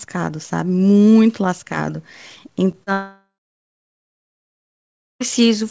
lascado, sabe? Muito lascado. Então, preciso